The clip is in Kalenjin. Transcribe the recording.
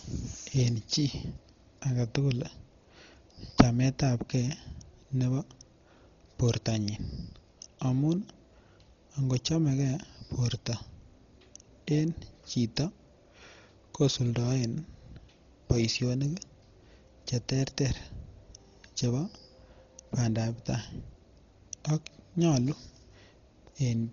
en chi agetugul chametab gee nebo bortonyin amun ngo chomegee borto en chito kosuldoen boisionik che terter chebo bandap tai ak nyoluu en